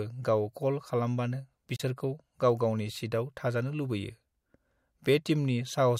गाव कल खालामबानो बिसोरखौ गाव-गावनि सिटआव थाजानो लुबैयो, बे टिमनि साहसआनो